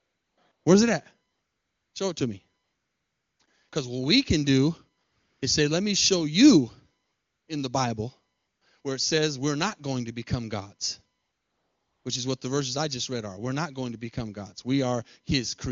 Where's it at? Show it to me. Because what we can do is say, let me show you in the Bible where it says we're not going to become gods, which is what the verses I just read are. We're not going to become gods. We are His